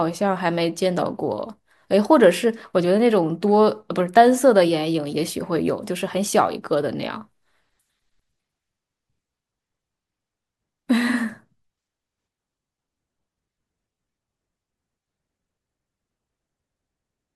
像还没见到过。哎，或者是我觉得那种多，呃不是单色的眼影，也许会有，就是很小一个的那样。